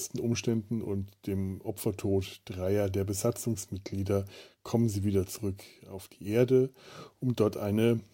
Umständen und dem Opfertod dreier der Besatzungsmitglieder kommen sie wieder zurück auf die Erde, um dort eine